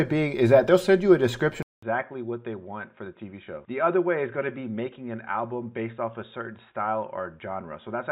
being is that they'll send you a description of exactly what they want for the TV show. The other way is gonna be making an album based off a certain style or genre. So that's